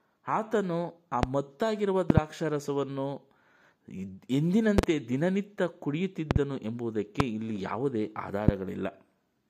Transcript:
ಆತನು ಆ ಮತ್ತಾಗಿರುವ ದ್ರಾಕ್ಷಾರಸವನ್ನು ಎಂದಿನಂತೆ ದಿನನಿತ್ಯ ಕುಡಿಯುತ್ತಿದ್ದನು ಎಂಬುದಕ್ಕೆ ಇಲ್ಲಿ ಯಾವುದೇ ಆಧಾರಗಳಿಲ್ಲ